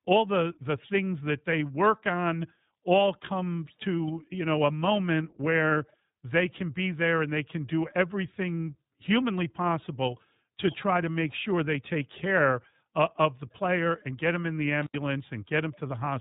all the the things that they work on all come to you know a moment where they can be there and they can do everything humanly possible to try to make sure they take care uh, of the player and get him in the ambulance and get him to the